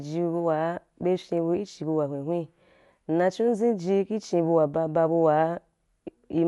jiji wa be fyen bu ki chim bu wa hwen hwen nna chun nzhen aji i chin bu wa baaba bu wa i